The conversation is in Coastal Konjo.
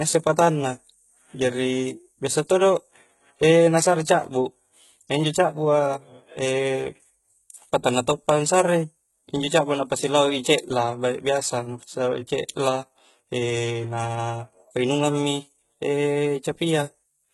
na isse patanna jari biasa todo na sare cakbu, injo cakbu a patanna toppa angsare i injo cakbu na pasi laui cekla ba' biasa na pasi lau i cekla na painungang mi capaia